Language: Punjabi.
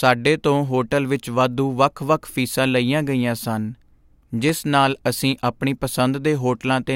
ਸਾਡੇ ਤੋਂ ਹੋਟਲ ਵਿੱਚ ਵਾਧੂ ਵੱਖ ਵੱਖ ਫੀਸਾਂ ਲਈਆਂ ਗਈਆਂ ਸਨ, ਜਿਸ ਨਾਲ ਅਸੀਂ ਆਪਣੀ ਪਸੰਦ ਦੇ ਹੋਟਲਾਂ 'ਤੇ